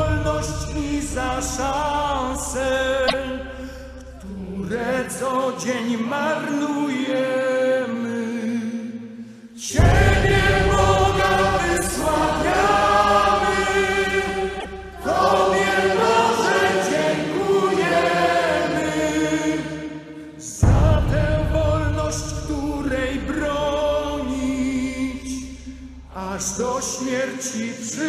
co dzień marnujemy. Ciebie Boga wysławiamy, Tobie Boże dziękujemy za tę wolność, której bronić, aż do śmierci